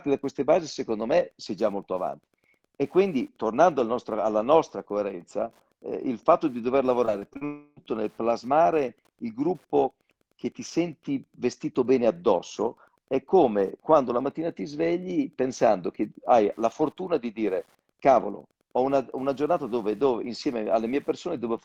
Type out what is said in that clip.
da queste basi, secondo me sei già molto avanti. E quindi, tornando al nostro, alla nostra coerenza, eh, il fatto di dover lavorare prima tutto nel plasmare il gruppo che ti senti vestito bene addosso è come quando la mattina ti svegli pensando che hai la fortuna di dire cavolo, ho una, una giornata dove, dove, insieme alle mie persone devo